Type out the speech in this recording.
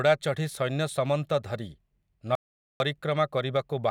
ଘୋଡ଼ା ଚଢ଼ି ସୈନ୍ୟସମନ୍ତ ଧରି, ନଗରପରିକ୍ରମା କରିବାକୁ